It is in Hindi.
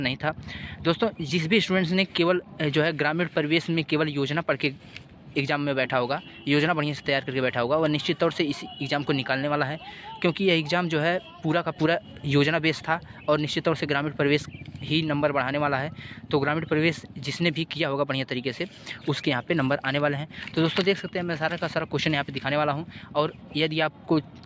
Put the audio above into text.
नहीं था दोस्तों जिस भी स्टूडेंट्स ने केवल जो है ग्रामीण परिवेश में केवल योजना पढ़ के एग्ज़ाम में बैठा होगा योजना बढ़िया से तैयार करके बैठा होगा वह निश्चित तौर से इस एग्ज़ाम को निकालने वाला है क्योंकि यह एग्ज़ाम जो है पूरा का पूरा योजना बेस था और निश्चित तौर से ग्रामीण प्रवेश ही नंबर बढ़ाने वाला है तो ग्रामीण प्रवेश जिसने भी किया होगा बढ़िया तरीके से उसके यहाँ पर नंबर आने वाले हैं तो दोस्तों देख सकते हैं मैं सारा का सारा क्वेश्चन यहाँ पर दिखाने वाला हूँ और यदि आपको